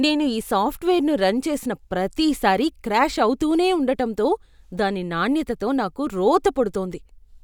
నేను ఈ సాఫ్ట్వేర్ను రన్ చేసిన ప్రతిసారీ క్రాష్ అవుతూనే ఉండటంతో దాని నాణ్యతతో నాకు రోత పుడుతోంది.